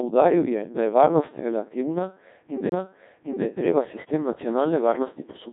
Poudaril je, da je varnost relativna in da je treba sistem nacionalne varnosti